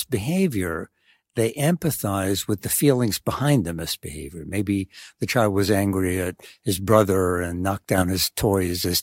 misbehavior, they empathize with the feelings behind the misbehavior. Maybe the child was angry at his brother and knocked down his toys, his